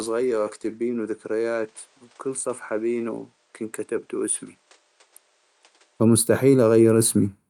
صغيغ اكتب بينو ذكريات وبكل صفحة بينو كن كتبتو اسمي ، فمستحيل اغير اسمي